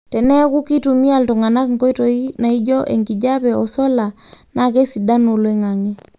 teneeku keitumia iltugana ntokitin naijo enkijape o solar naa kesidanu oloingange